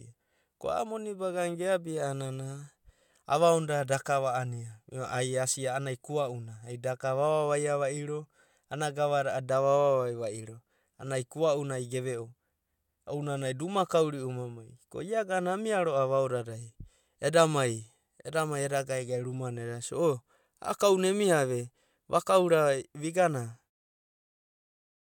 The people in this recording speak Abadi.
ko a’a moni abgana ge’abia a’anana ava onida daka va ania ai asia a’anana kua’ana ai daka vava vaia vairo, ana gava da da vaua vai vairo a’anana ai kua’une ai geveo ounanai da uma kau riu uma mai ko iagana auvia roa’va aodadai eda mai eda gaegae rumana eda sia o a’a kauna emiava e vakaura vigana abu nai ka